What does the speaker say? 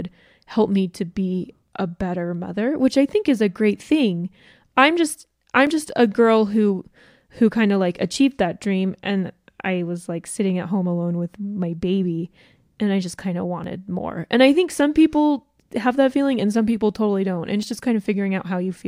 help me to be a better mother, which I think is a great thing. I'm just I'm just a girl who who kind of like achieved that dream and I was like sitting at home alone with my baby and I just kind of wanted more. And I think some people have that feeling and some people totally don't. And it's just kind of figuring out how you